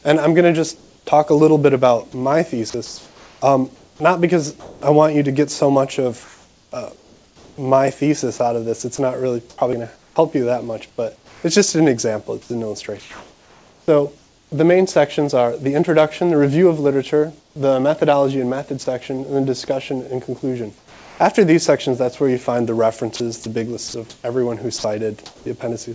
And I'm going to just talk a little bit about my thesis, um, not because I want you to get so much of uh, my thesis out of this, it's not really probably going to help you that much, but it's just an example, it's an illustration. So, the main sections are the introduction, the review of literature, the methodology and method section, and then discussion and conclusion. After these sections, that's where you find the references, the big list of everyone who cited, the appendices,